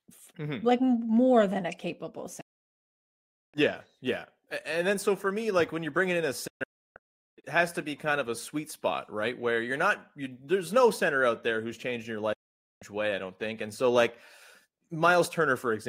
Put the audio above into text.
mm-hmm. like more than a capable Yeah, yeah. And then so for me, like when you're bringing in a center, it has to be kind of a sweet spot, right? Where you're not, you, there's no center out there who's changing your life way, I don't think. And so, like, Miles Turner, for